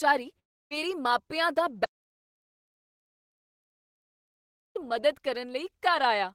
ਮੇਰੇ ਮਾਪਿਆਂ ਦਾ ਮਦਦ ਕਰਨ ਲਈ ਘਰ ਆਇਆ।